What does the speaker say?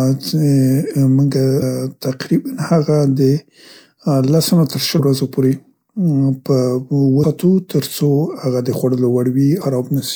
څې مونګه تقریب هغه د لسو نه تر شلو ورځو پورې په وساتو تر څو هغه د خوړلو وړ وي خراب نسي.